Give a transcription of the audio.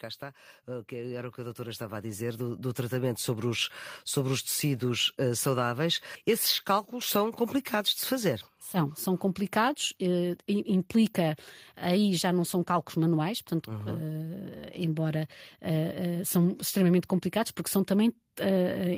cá está, eh, que era o que a doutora estava a dizer, do, do tratamento sobre os, sobre os tecidos eh, saudáveis. Esses cálculos são complicados de se fazer. São, são complicados, eh, implica, aí já não são cálculos manuais, portanto, uhum. embora eh, são extremamente complicados, porque são também